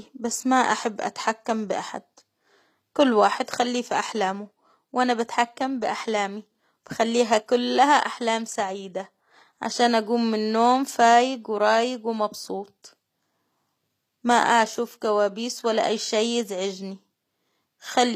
بس ما أحب أتحكم بأحد، كل واحد خليه في أحلامه، وأنا بتحكم بأحلامي، بخليها كلها أحلام سعيدة، عشان أجوم من النوم فايج ورايج ومبسوط.، ما أشوف كوابيس ولا أي شيء يزعجني، خلي